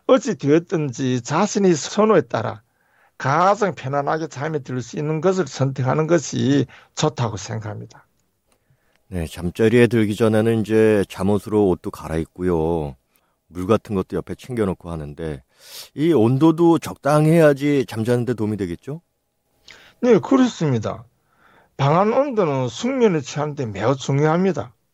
어찌 되었든지 자신의 선호에 따라 가장 편안하게 잠이 들수 있는 것을 선택하는 것이 좋다고 생각합니다. 네, 잠자리에 들기 전에는 이제 잠옷으로 옷도 갈아입고요. 물 같은 것도 옆에 챙겨놓고 하는데 이 온도도 적당해야지 잠자는데 도움이 되겠죠? 네, 그렇습니다. 방안 온도는 숙면을 취하는데 매우 중요합니다.